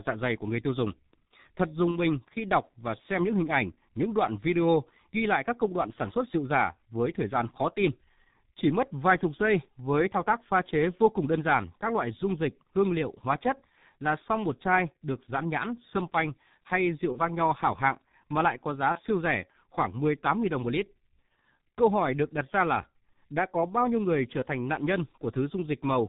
dạ dày của người tiêu dùng. Thật dùng mình khi đọc và xem những hình ảnh, những đoạn video ghi lại các công đoạn sản xuất rượu giả với thời gian khó tin. Chỉ mất vài chục giây với thao tác pha chế vô cùng đơn giản các loại dung dịch, hương liệu, hóa chất là xong một chai được dãn nhãn, sâm panh hay rượu vang nho hảo hạng mà lại có giá siêu rẻ khoảng 18.000 đồng một lít. Câu hỏi được đặt ra là đã có bao nhiêu người trở thành nạn nhân của thứ dung dịch màu